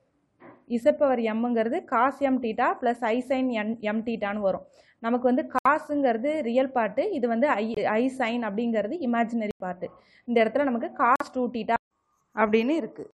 Z power எம்முங்கிறது cos m theta plus i sine m m டீட்டான்னு வரும் நமக்கு வந்து காசுங்கிறது ரியல் பார்ட்டு இது வந்து ஐ ஐ சைன் அப்படிங்கிறது இமேஜினரி பார்ட்டு இந்த இடத்துல நமக்கு காஸ் டூ டீட்டா அப்படின்னு இருக்குது